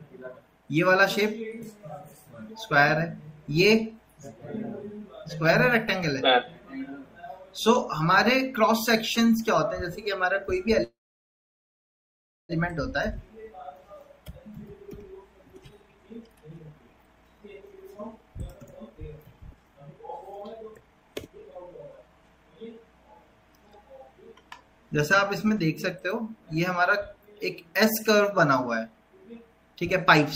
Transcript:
ये वाला shape square है ये स्क्वायर है रेक्टेंगल है सो so, हमारे क्रॉस सेक्शंस क्या होते हैं जैसे कि हमारा कोई भी एलिमेंट होता है जैसा आप इसमें देख सकते हो ये हमारा एक एस कर्व बना हुआ है ठीक है पाइप